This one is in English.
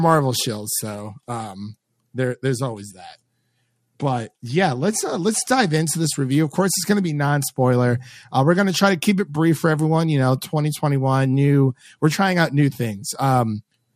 Marvel shills, so um, there there's always that but yeah, let's uh, let's dive into this review. Of course, it's going to be non-spoiler. Uh, we're going to try to keep it brief for everyone. You know, 2021, new. We're trying out new things. Um,